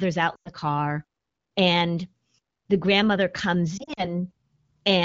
out car, and the grandmother comes in